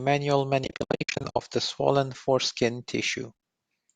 manual manipulation of the swollen foreskin tissue.